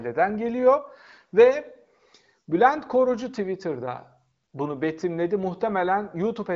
aileden geliyor ve Bülent Korucu Twitter'da bunu betimledi. Muhtemelen YouTube